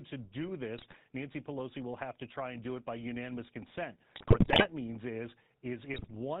to do this, Nancy Pelosi will have to try and do it by unanimous consent. What that means is is if one